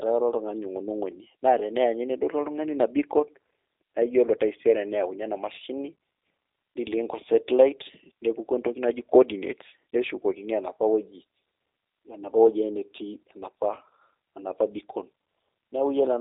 aikata oltungani oing'unying'uny naa teneya ninye nedotu oltung'ani ena bikol nayauni enamashi nilink osetlit nepuku entoki naji koodinet neshukokini enapa weji ake netii enapa bikol neeku iyiolo